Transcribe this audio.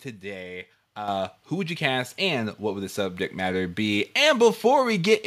today, uh, who would you cast and what would the subject matter be? And before we get